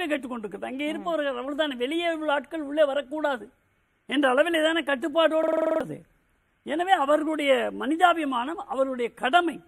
கேட்டுக்கொண்டிருக்கிறது அங்கே இருப்பவர்கள் அவ்வளவுதான் வெளியே உள்ள ஆட்கள் உள்ளே வரக்கூடாது என்ற அளவில் தானே கட்டுப்பாடோடு இருக்கிறது எனவே அவர்களுடைய மனிதாபிமானம் அவருடைய கடமை